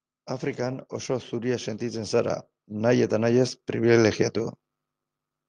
Afrikan oso zuria sentitzen zara, nahi eta nahi ez pribilegiatu.